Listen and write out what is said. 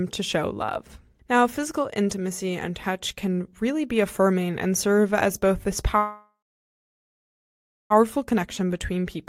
to show love. Now, physical intimacy and touch can really be affirming and serve as both this powerful connection between